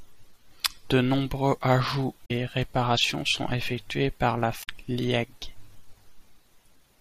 De nombreux ajouts et réparations sont effectués par la Leigh.